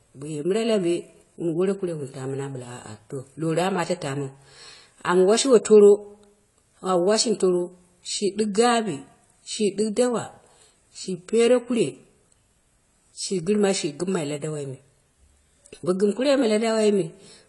boye mɨra labe, boye mɨra labe, wun ware kure wun ta mɨna, abale aya to loramu ata tamanu to lora mu ta ta mau, an washiwo toro, au washin toro, shi ɗɨg gowi shi ɗɨg dawa shi pare kure, shigɨr mai shi gɨm la dawai me, bo gɨm kure me la dawai me,